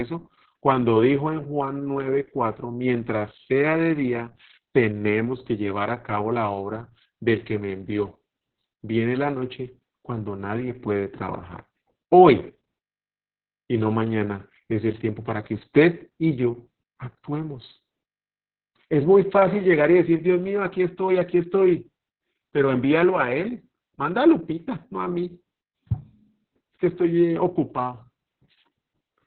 eso cuando dijo en Juan 9:4, mientras sea de día, tenemos que llevar a cabo la obra del que me envió. Viene la noche cuando nadie puede trabajar. Hoy y no mañana es el tiempo para que usted y yo actuemos. Es muy fácil llegar y decir, Dios mío, aquí estoy, aquí estoy pero envíalo a él. Manda a Lupita, no a mí. Es que estoy eh, ocupado.